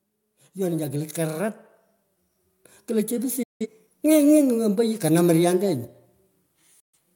kiya kinyon kiyai kulit kurat, kulo chepsi. ngèng ng'eny ombo yii капам muryantenyi,